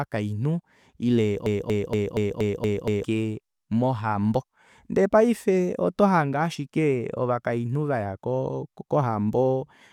ovakainhu ile ihaateleke mohambo ndee paife otohange ashike ovakainhu vaya koo kohambo